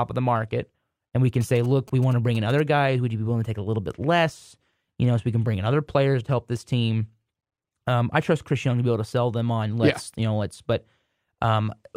of the market, and we can say, look, we want to bring in other guys. Would you be willing to take a little bit less? You know, so we can bring in other players to help this team. Um, I trust Chris Young to be able to sell them on. Let's yeah. you know let's, but um,